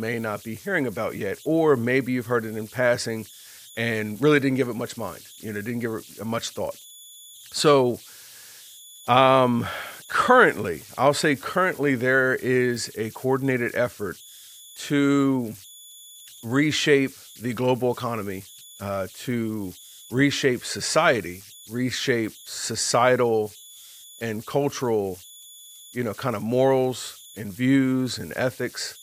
may not be hearing about yet, or maybe you've heard it in passing and really didn't give it much mind, you know, didn't give it much thought. So, um, currently, I'll say currently there is a coordinated effort to reshape the global economy, uh, to reshape society, reshape societal and cultural you know, kind of morals and views and ethics,